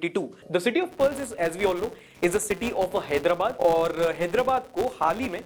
the city of pearls is as we all know is the city of Hyderabad और हैदराबाद को हाल ही में